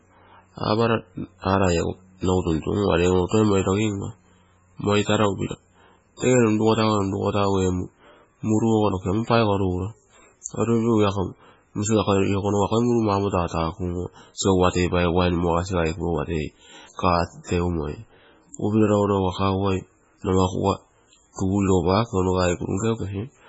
aparo aa rai egu tuntungua, moitaro piro. Moitaro egu tege runrugotagu, runrugotagu muru ogo noke ama paigu oruguro, oruguipigu igoko rugo egu igako musiga akoi muru maumonto tatakuguo sigo watei paigumagasigai, ee koro watei card reumoi magasi, upiro rourougakaguoi nomakuga iopa igakp tuu nkeu kesi,